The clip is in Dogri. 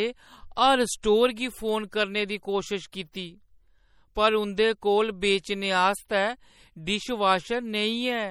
हर स्टोर गी फोन करने दी कोशश कीती, पर उंʼदे कोल बेचने आस्तै डिशवॉशर नेईं